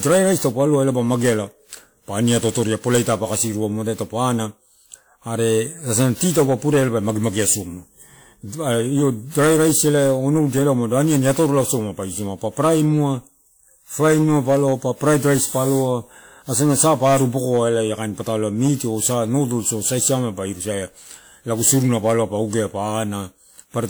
drai rais taupa aloa elaiba mageala pa ani ato atoria, poletai pa kasiru muatae taupa ana, areasana ti taupa purea elae pae magemagea soma. aree io drai rais elae onudia elaeumado aniani atorola soma pa iusimua pa paraimua frain pa elaikain pataalo ua miti no nudols oo saisiameala pa irusaea, lago suruna pa aloa pa ogee pa anaa.